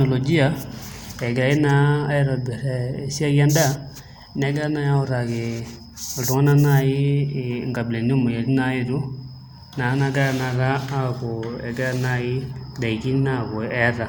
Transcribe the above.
teknologia egirai naa aitobirr esiai endaa negirai nayii autaki iltung'anak naayii inkabilaitin etii naayetuo naagira naa ake ayaku naai indaikin aaku eta